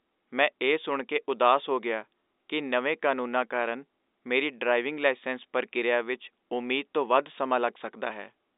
ਮੈਂ ਇਹ ਸੁਣ ਕੇ ਉਦਾਸ ਹੋ ਗਿਆ ਕਿ ਨਵੇਂ ਕਾਨੂੰਨਾਂ ਕਾਰਨ ਮੇਰੀ ਡਰਾਈਵਿੰਗ ਲਾਇਸੈਂਸ ਪ੍ਰਕਿਰਿਆ ਵਿੱਚ ਉਮੀਦ ਤੋਂ ਵੱਧ ਸਮਾਂ ਲੱਗ ਸਕਦਾ ਹੈ।